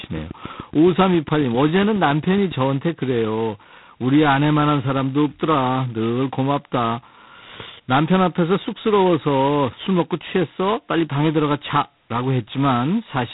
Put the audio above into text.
5328님, 어제는 남편이 저한테 그래요. 우리 아내만한 사람도 없더라. 늘 고맙다. 남편 앞에서 쑥스러워서 술 먹고 취했어? 빨리 방에 들어가 자. 라고 했지만 사실은